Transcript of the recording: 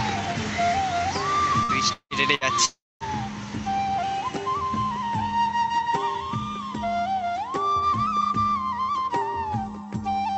ব্রিজটা হেঁটে হেঁটে যাচ্ছি